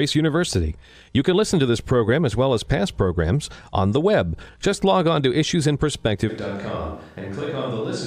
Grace University. You can listen to this program as well as past programs on the web. Just log on to issuesinperspective.com and click on the Listen